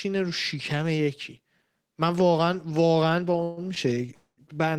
رو شیکم یکی من واقعا واقعا با اون میشه بنز